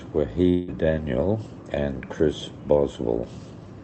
were Hiba Daniel and Kris Boswell.